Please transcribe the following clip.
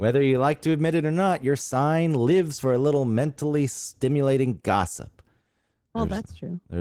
Whether you like to admit it or not, your sign lives for a little mentally stimulating gossip. Well, there's, that's true. There's